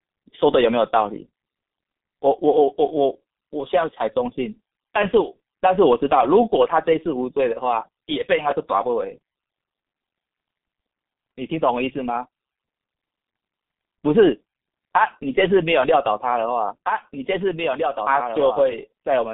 说的有没有道理。我我我我我我现在才中性，但是但是我知道，如果他这一次无罪的话，也被人家就打不回。你听懂我意思吗？不是，他你这次没有撂倒他的话，他就会在我们